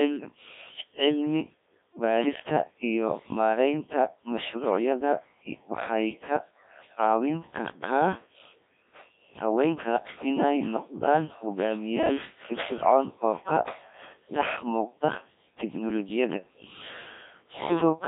cilmi-baarista, iyo maareynta mashruucyada waxay ka caawin kartaa haweenka inay noqdaan hogaamiyeyaal firfircoon oo ka dhex muuqda tignoolajiyada. Sidoo